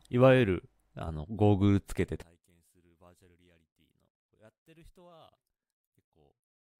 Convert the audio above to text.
いわゆる、あの、ゴーグルつけて体験するバーチャルリアリティの、やってる人は、結構、